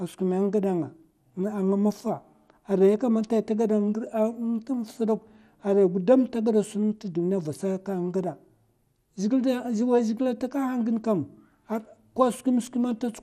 a skwi ma nga gada nga'ng mafa. yakamata arai ta gada arai gudab ta gada sun t'duniya vasa ka nga gada zhègil da, wai zhègil takahan gin kam kwa skwim skwim ta